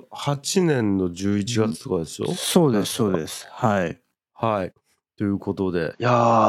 年の11月とかでしょ、そうです、そうです。はい。はい。ということで。いやー、もうそうか、だいぶ長いね。